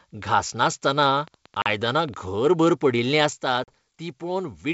घासनासतना आयदनां घरभर पडिल्लीं आसतात तीं पळोवन